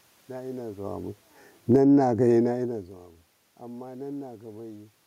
naina zawabai nannakaye nainanzawabai ama wannakabaye